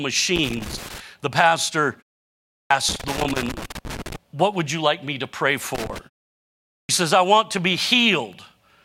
machines, the pastor asked the woman, what would you like me to pray for? says, I want to be healed.